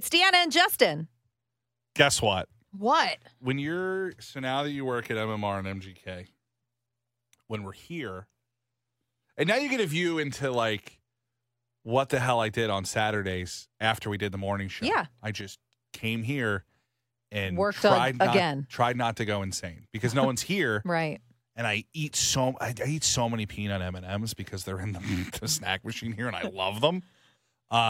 it's Deanna and Justin. Guess what? What? When you're so now that you work at MMR and MGK, when we're here, and now you get a view into like what the hell I did on Saturdays after we did the morning show. Yeah. I just came here and worked tried on, not, again. Tried not to go insane because no one's here. right. And I eat so I, I eat so many peanut M and M's because they're in the, the snack machine here, and I love them.